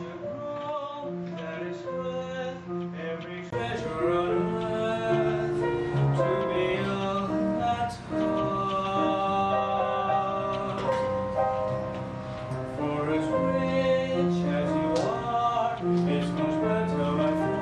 Oh.